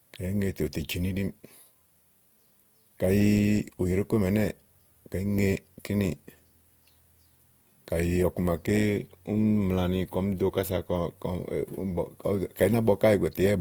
kayi ìí ŋe ù tè ù tè jèní íɖimiì kayi ùyè ɖòó komì ɛnɛ́ɛ̀ kayi ìí ŋe kíniì. kayi ɔku maké úni mka kɔ̀ɔm do kása kɔm bɔ̀ kayi ná bɔ káèè tè yá